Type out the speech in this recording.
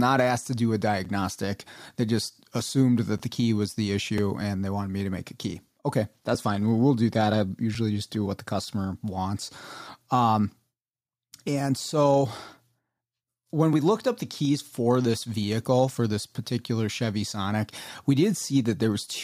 not asked to do a diagnostic. They just assumed that the key was the issue, and they wanted me to make a key. Okay, that's fine. We'll, we'll do that. I usually just do what the customer wants. Um, and so when we looked up the keys for this vehicle for this particular Chevy Sonic, we did see that there was